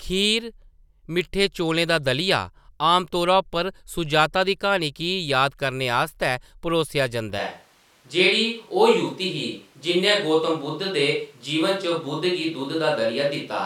खीर, मिट्ठे चौलें दा दलिया आमतौर उप्पर सुजाता दी कहानी गी याद करने आस्तै परोसेआ जंदा ऐ। जेह्ड़ी ओह् युवती ही, जि'न्नै गौतम बुद्ध दे जीवन च बुद्ध गी दूध दा दलिया दित्ता